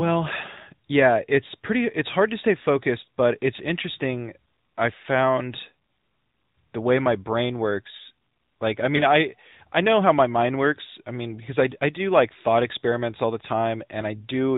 well, yeah, it's pretty. It's hard to stay focused, but it's interesting. I found the way my brain works. Like, I mean, I I know how my mind works. I mean, because I I do like thought experiments all the time, and I do